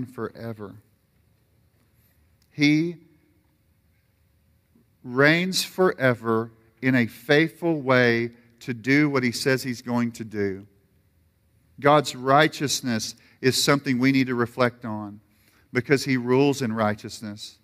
forever. He reigns forever in a faithful way to do what he says he's going to do. God's righteousness is something we need to reflect on because he rules in righteousness